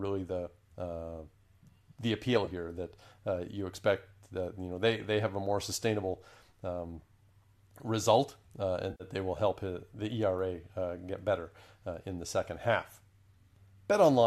really the the appeal here that you expect that you know they they have a more sustainable. Um, result uh, and that they will help the ERA uh, get better uh, in the second half. Bet online